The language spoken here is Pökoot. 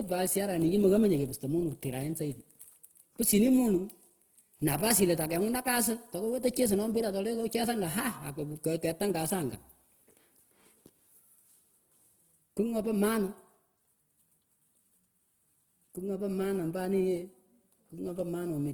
pat isharenichich mehamenyeh kepistah monigh tira yan zaidi pischinih monigh nafasi lah takengunah kasih tekaah wetah chesanoh mpira tonletoh chesan lah lah ako ku tang kasih angah kugh nyopah maana kugh nyopah maana ombanieeh kugh nyopah maana omitan